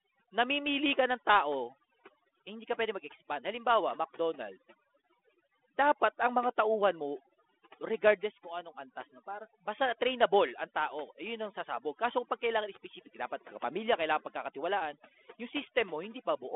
namimili ka ng tao, eh, hindi ka pwede mag-expand. Halimbawa, McDonald's. Dapat ang mga tauhan mo, regardless kung anong antas na, parang basta trainable ang tao. Ayun ang sasabog. Kaso pag kailangan specific, dapat kapamilya, kailangan pagkakatiwalaan, yung system mo hindi pa buo.